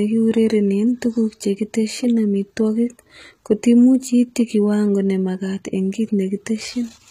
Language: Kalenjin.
nekiurerenen tuguk chekitesyin amitwogik kotimuch iityi kiwango nemagat en kit nekitesyin.